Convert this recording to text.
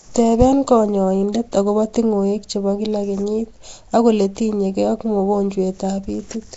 Tebee kanyaindet agobaa tungweek cheboo kila kenyit ak ole tinyegee ak mogonjwet ab itiit